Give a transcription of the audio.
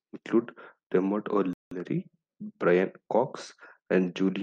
include Dermot O'Leary, Brian Cox and Julian